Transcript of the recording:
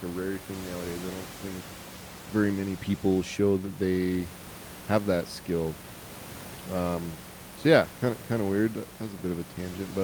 a rare thing nowadays. I don't think very many people show that they have that skill. Um, so yeah, kind of kind of weird. That was a bit of a tangent,